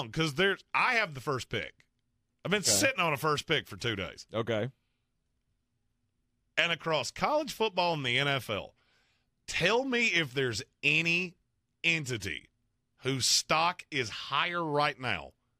because there's I have the first pick. I've been okay. sitting on a first pick for two days. Okay. And across college football and the NFL, tell me if there's any entity whose stock is higher right now